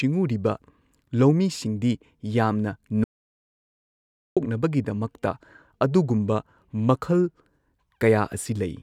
ꯁꯤꯡꯎꯔꯤꯕ ꯂꯧꯃꯤꯁꯤꯡꯗꯤ ꯌꯥꯝꯅ ꯊꯣꯛꯅꯕꯒꯤꯗꯃꯛꯇ ꯑꯗꯨꯒꯨꯝꯕ ꯃꯈꯜ ꯀꯌꯥ ꯑꯁꯤ ꯂꯩ꯫